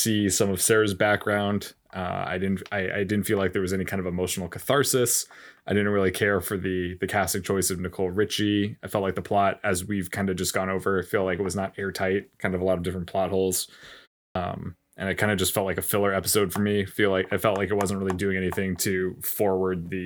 see some of Sarah's background. Uh, I didn't I, I didn't feel like there was any kind of emotional catharsis. I didn't really care for the the casting choice of Nicole Richie. I felt like the plot, as we've kind of just gone over, I feel like it was not airtight. Kind of a lot of different plot holes, um, and it kind of just felt like a filler episode for me. Feel like I felt like it wasn't really doing anything to forward